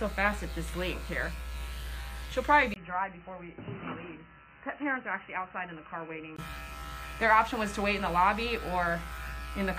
so fast at this length here. She'll probably be dry before we, she leaves pet parents are actually outside in the car waiting. Their option was to wait in the lobby or in the